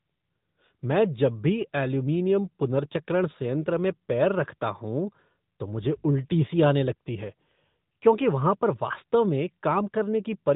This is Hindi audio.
मैं जब भी एल्यूमीनियम पुनर्चक्रण संयंत्र में पैर रखता हूँ तो मुझे उल्टी सी आने लगती है क्योंकि वहाँ पर वास्तव में काम करने की